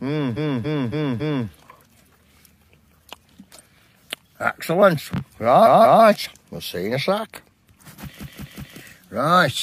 Mmm. Excellent. Right, we'll see in a sec. Right,